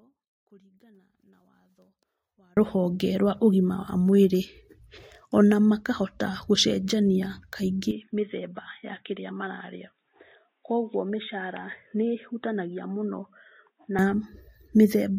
rũhonge rwa ũgima wa mwĩrĩ, ona makahota gũcenjania kaingĩ mĩthemba ya kĩrĩa mararĩa, koguo mĩcara nĩ ĩhutanagia mũno na mĩthemba,